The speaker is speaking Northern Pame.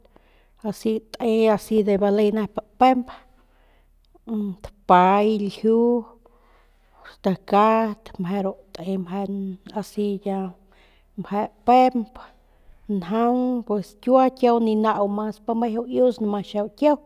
si te asi de bale nep pemp dapay lju stakat meje ru tep meje asi ya meje pemp njaung pues kua kiau ni nau mas pi meju xau kiau